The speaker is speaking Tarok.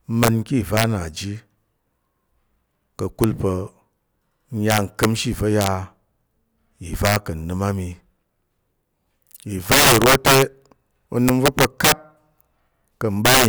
mma̱n ki ìva na ji ka̱kul pa̱ nya nka̱mshi va̱ ya ìva ka̱ nəm a mi. ìva iro te onəm va̱ pa̱ kap ka̱ mɓa